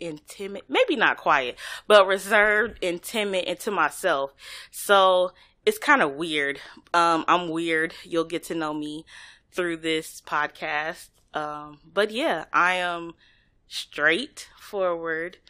and timid. Maybe not quiet, but reserved and timid and to myself. So it's kind of weird. Um, I'm weird. You'll get to know me through this podcast. Um, but yeah, I am straightforward.